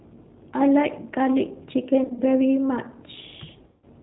I like Garlic Chicken very much